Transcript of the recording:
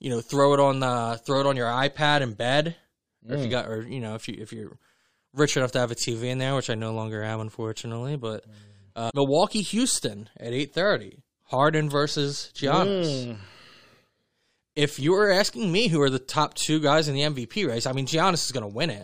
you know, throw it on the uh, throw it on your iPad in bed, or if you mm. got, or you know, if you if you're rich enough to have a TV in there, which I no longer am, unfortunately. But uh, Milwaukee, Houston at eight thirty. Harden versus Giannis. Mm if you were asking me who are the top two guys in the MVP race, I mean, Giannis is going to win it.